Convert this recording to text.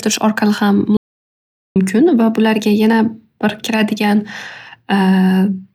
keltirish orqali ham mumkin va bularga yana bir kiradigan